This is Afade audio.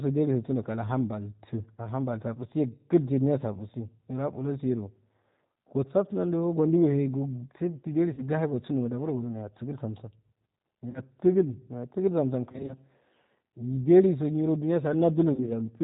je lisso sunjo kaijo ahanbal tu afusehe kulte juniyaso afuseh niro abu leyesodo gosurtin nan jo gonjugohe kogseti jelisu gaye so gosunjo jaburogojonuyasigili sam sam nuya siggil nua siggi samsam kaniya jeliso niro junyaso umja